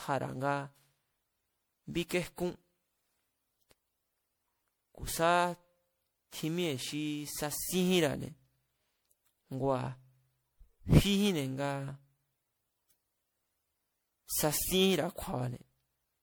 kjúátsjara̱ nga bíkéjkún. Ku̱ sá tjin míée̱ xi sasíénjínra̱ ngua̱ fíjínne̱ ngaa sasíéíra̱ kju̱a̱ba̱ne̱,